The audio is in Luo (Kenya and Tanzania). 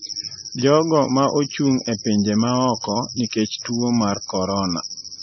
jogo ma ochung’ e pinje ma oko nikech tuo mar Korona.